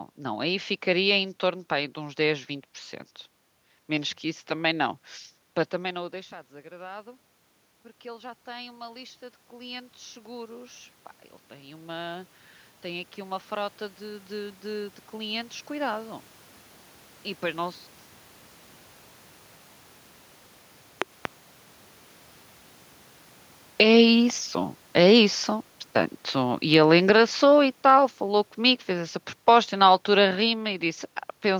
não, aí ficaria em torno, pá, aí de uns dez, vinte por cento. Menos que isso também não. Para também não o deixar desagradado, porque ele já tem uma lista de clientes seguros. Pá, ele tem uma, tem aqui uma frota de, de de- de clientes, cuidado. E depois nós. É isso, é isso. Portanto, e ele engraçou e tal, falou comigo, fez essa proposta e na altura rima e disse "Ah,